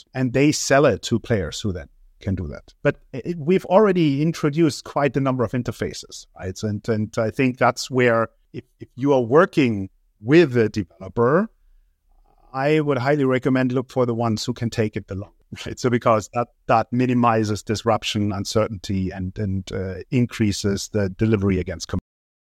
And they sell it to players who then can do that. But it, we've already introduced quite a number of interfaces, right? And, and I think that's where if, if you are working with a developer, I would highly recommend look for the ones who can take it the long. Right? So because that that minimizes disruption, uncertainty, and and uh, increases the delivery against